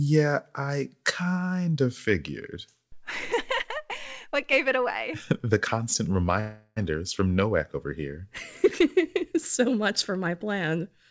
yeah, I kind of figured. what gave it away? the constant reminders from Noek over here. so much for my plan